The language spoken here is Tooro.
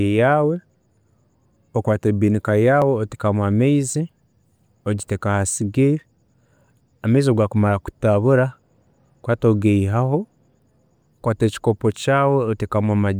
yaawe, okwata ebinika yaawe oteekamu amaizi, ogiteeka ha sigiri, amaizi obugakumara kutabura, okwaata ogiihaho, okwaata ekikopo kyaawe oteekamu